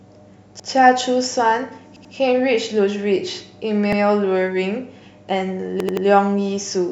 Chia Choo Suan Heinrich Ludwig Emil Luering and Leong Yee Soo